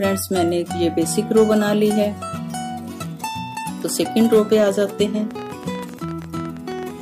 friends मैंने ये basic रो बना ली है तो सेकंड रो पे आ जाते हैं